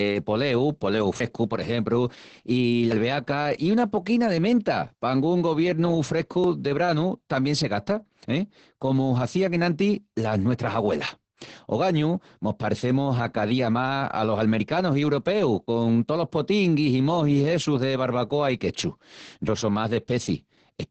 poleu, poleu frescu por exempru, i l'albeaca i una poquina de menta, pa angún goviernu frescu de branu tamién se gasta, e, comu hazían enantis las nuestras agüelas. Ogañu mos parecemus a cá día más alos almericanus i uropeus con tolos potinguis i mojis essus de barbacoa i ketchup. Yo só más d'especis, está